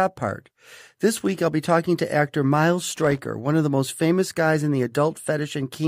part. This week I'll be talking to actor Miles Striker, one of the most famous guys in the adult fetish and kink